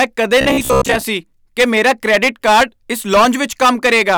ਮੈਂ ਕਦੇ ਨਹੀਂ ਸੋਚਿਆ ਸੀ ਕਿ ਮੇਰਾ ਕ੍ਰੈਡਿਟ ਕਾਰਡ ਇਸ ਲੌਂਜ ਵਿੱਚ ਕੰਮ ਕਰੇਗਾ!